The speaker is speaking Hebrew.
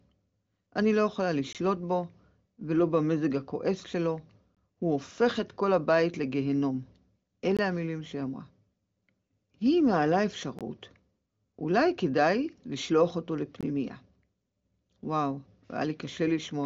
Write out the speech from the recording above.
אני לא יכולה לשלוט בו, ולא במזג הכועס שלו, הוא הופך את כל הבית לגיהנום. אלה המילים שהיא אמרה. היא מעלה אפשרות, אולי כדאי לשלוח אותו לפנימייה. וואו, היה לי קשה לשמוע